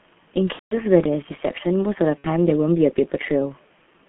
in cases where there is deception most of the time there won't be a paper trail